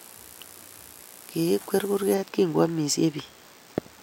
Kigikwer kurget kingoamishe biik